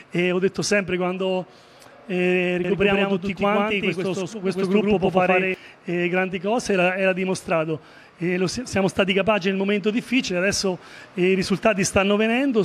e ho detto sempre quando eh, recuperiamo tutti quanti questo, questo gruppo può fare eh, grandi cose, era, era dimostrato. E lo, siamo stati capaci nel momento difficile, adesso eh, i risultati stanno venendo